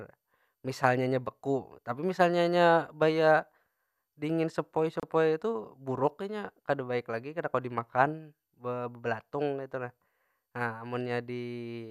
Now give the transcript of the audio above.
misalnya nya beku. Tapi misalnya nya baya dingin sepoi- sepoi tuh, buruk inya. Kada baik lagi, kawa kawa dimakan, bebelatung kaytu nah. Nah amunnya